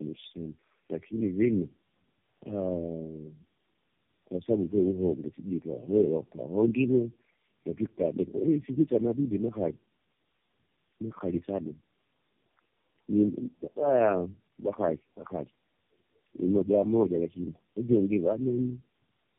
sanna. Lakini lino kwasabu twewuhombese sijui twahowewa twahongirwe, nyatwikandile isiku isyamabibi makali, makali sana, ni- mnibabaya vakail vakaili imoja moja lakini. Ujungi vanonu,